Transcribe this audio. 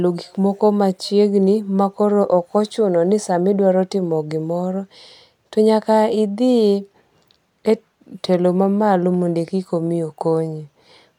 gik moko machiegni makoro ok ochuno ni sama idwaro timo gimoro to nyaka to idhi e telo mamalo mondo koki omi okonyi.